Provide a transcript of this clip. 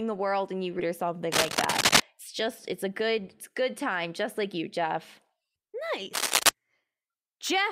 the world and you or something like that. It's just, it's a good, it's good time, just like you, Jeff. Nice. Jeff,